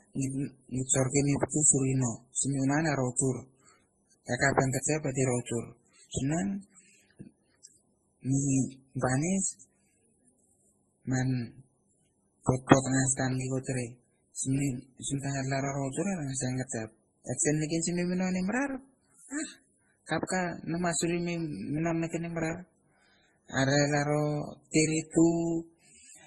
git sroken me vutus surin no simiwunan a rowchur akap enkenchep eti rowchur sunen me banis man potpot ngas teve simtaim laro rowchur askehchep akchin ninkin minon mimarar ah kap ka nomasirum i minon kinen